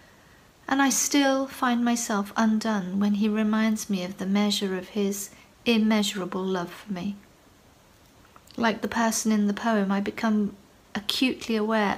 and I still find myself undone when he reminds me of the measure of his immeasurable love for me. Like the person in the poem, I become acutely aware